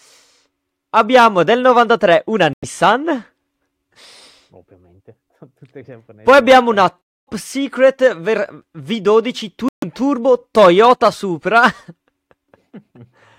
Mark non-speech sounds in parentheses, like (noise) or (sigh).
Abbiamo del 93 una Nissan. Ovviamente. (laughs) Poi abbiamo una Top Secret ver- V12 Twin Turbo Toyota Supra. (laughs)